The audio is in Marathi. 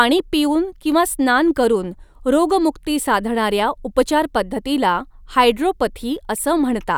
पाणी पिऊन किंवा स्नान करून रोगमुक्ती साधणाऱ्या उपचार पद्धतीला हायड्रोपथी असं म्हणतात.